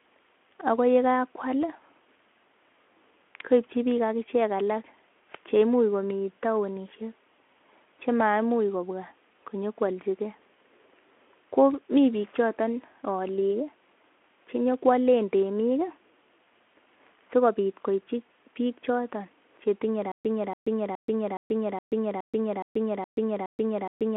ago ye kagoal koityi biik ak ichek alak che imuch komi taonishek che maimuch kobwa nyokoalchi ge. Ko mi biik choton olik che nyokoalen temik sikobit koityi biik choton che tinye